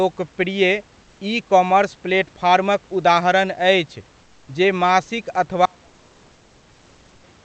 लोकप्रिय e commerce प्लेटफॉर्मक उदाहरण अछि जे मासिक अथवा